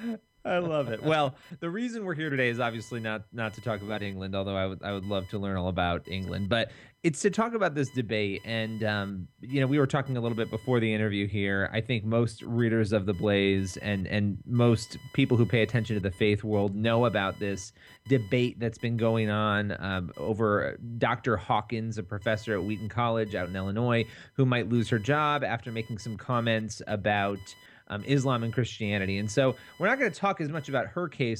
I love it. Well, the reason we're here today is obviously not not to talk about England, although I would I would love to learn all about England, but it's to talk about this debate. And um, you know, we were talking a little bit before the interview here. I think most readers of the Blaze and and most people who pay attention to the faith world know about this debate that's been going on um, over Dr. Hawkins, a professor at Wheaton College out in Illinois, who might lose her job after making some comments about um, Islam and Christianity. And so we're not going to talk as much about her case